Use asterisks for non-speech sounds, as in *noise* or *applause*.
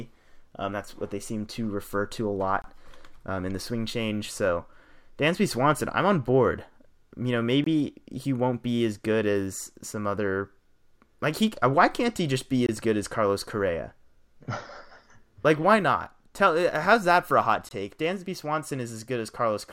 Um, that's what they seem to refer to a lot um, in the swing change. So Dansby Swanson, I'm on board you know, maybe he won't be as good as some other. Like he, why can't he just be as good as Carlos Correa? *laughs* like why not? Tell how's that for a hot take? Dansby Swanson is as good as Carlos